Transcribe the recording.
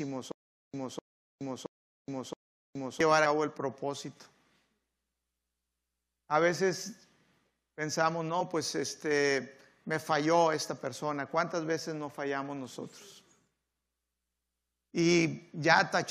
llevar cabo el propósito. A veces pensamos, no, pues este, me falló esta persona. ¿Cuántas veces no fallamos nosotros? Y ya